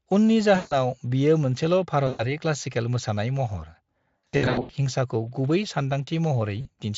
उननि जाहोनाव, बियो मोनसेल' भारतारि क्लासिकेल मोसानाय महर, जेराव हिंसाखौ गुबै सानदांथि महरै